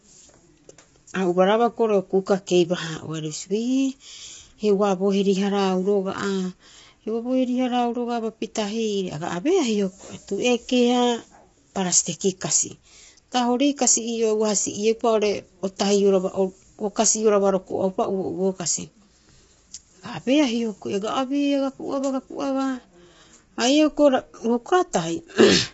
A ubaraabaa hioko'i oo'ore okuuka'a keiba- haa'oehara bisio, aii heuaaboo heri- haraau roga'a, heuaaboo heri- haraau roga'a bapi tahiire. Aga abeea hioko'i, tu'e keha, parasiteki kasi. Uka hori kasi ii'oo, uaha si'iepa oo'ore o tahioraba o kasioraba roko'oupa uo'uo kasi. Aga abeea hioko'i, aga abeea, aga pu'abaa, aga pu'abaa. Ha ii'oo hioko'i huka tahi